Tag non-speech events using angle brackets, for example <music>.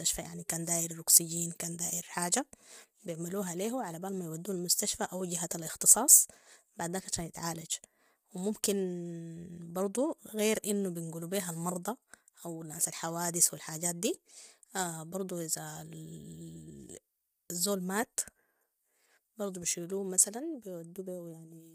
يعني كان دير<oxygen> كان داير حاجه بيعملوها ليهو علي بال ما يودوهو المستشفي أو جهة الاختصاص بعد داك عشان يتعالج وممكن برضو غير أنو بينقلو بيها المرضى أو ناس الحوادث والحاجات دي برضو اذا <hesitation> الزول مات برضو بشيلو مثلاً بيودوبيو يعني